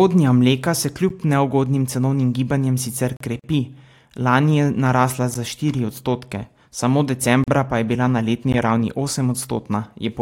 mleka se kljub neugodnim cenovnim gibanjem sicer krepi, lani je narasla za štiri odstotke, samo decembra pa je bila na letni ravni osemodstotna, je